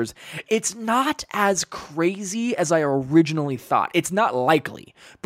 it's not as crazy as I originally thought. It's not likely,